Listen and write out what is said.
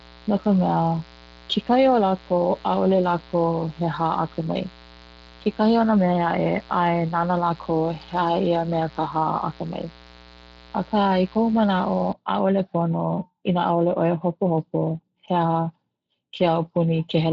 no ka mea kekai o lākou ʻaʻole lākou he ha akamai kekahi o na mea ʻē aʻe ʻae nana lākou he aha ia mea he ha akamai, aka i koʻu manaʻo ʻaʻole pono i nā ʻaʻole ʻoe hopohopo he aha ke aupuni ke hele